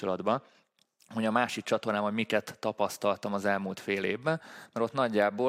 kapcsolatban, hogy a másik hogy miket tapasztaltam az elmúlt fél évben, mert ott nagyjából,